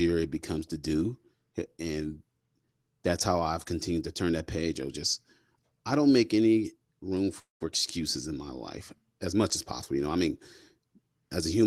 it becomes to do. And that's how I've continued to turn that page. I just, I don't make any room for excuses in my life as much as possible. You know, I mean, as a human,